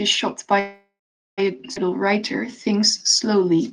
is shot by a suicidal writer, things slowly